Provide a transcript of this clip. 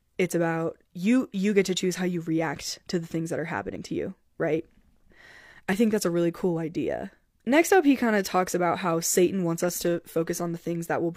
it's about you you get to choose how you react to the things that are happening to you, right? I think that's a really cool idea Next up, he kind of talks about how Satan wants us to focus on the things that will